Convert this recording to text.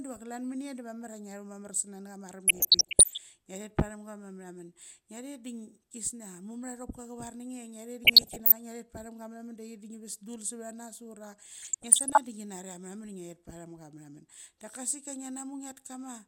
diwa klan minia diva mamar chia ngiathlu mamar sithna nachama avamgi aipik, nga chetpargam gama metha mom nga chet di ngi gishang chia mumethachopka che varnang chia nga chet de ngiathikchana nga nge ves dul savechanas ura ngiasana diva ngi hari amathaman de ngia chet paramngat. Dacha asik cha nga na mu ngiaeth chama